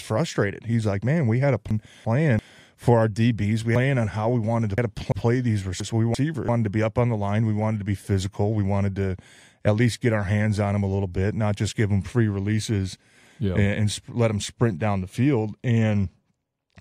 frustrated. He's like, man, we had a plan for our DBs. We had a plan on how we wanted to play these receivers. We wanted to be up on the line. We wanted to be physical. We wanted to at least get our hands on them a little bit, not just give them free releases and, and sp- let them sprint down the field. And